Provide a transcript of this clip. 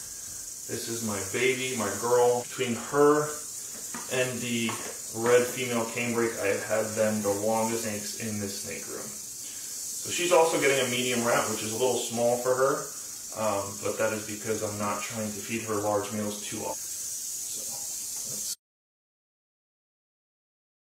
This is my baby, my girl. between her and the red female canebrake, I have had them the longest snakes in this snake room. So she's also getting a medium rat, which is a little small for her, um, but that is because I'm not trying to feed her large meals too